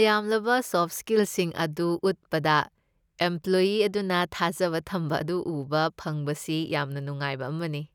ꯌꯥꯝꯂꯕ ꯁꯣꯐꯠ ꯁ꯭ꯀꯤꯜꯁꯤꯡ ꯑꯗꯨ ꯎꯠꯄꯗ ꯏꯝꯄ꯭ꯂꯣꯌꯤ ꯑꯗꯨꯅ ꯊꯥꯖꯕ ꯊꯝꯕ ꯑꯗꯨ ꯎꯕ ꯐꯪꯕꯁꯤ ꯌꯥꯝꯅ ꯅꯨꯡꯉꯥꯏꯕ ꯑꯃꯅꯤ꯫